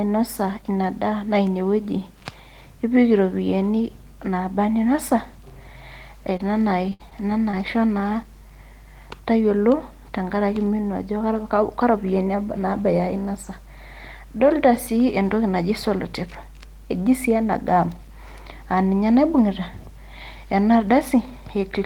ainosa inadaa, na inewueji ipik iropiyiani naaba ninasa, ena naisho naa tayiolo tenkaraki menu ajo ka ropiyiani nabaya inasa. Adolta si entoki naji sellotape. Eji si ena gam. Aninye naibung'ita enardasi e till